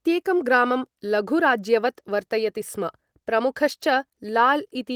प्रत्येकं ग्रामं लघुराज्यवत् वर्तयति स्म, प्रमुखश्च लाल् इति